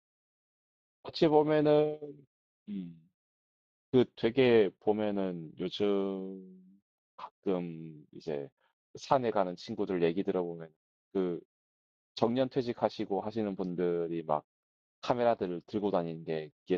어찌 보면은 음. 그 되게 보면은 요즘 가끔 이제 산에 가는 친구들 얘기 들어보면 그 정년 퇴직하시고 하시는 분들이 막 카메라들을 들고 다니는 게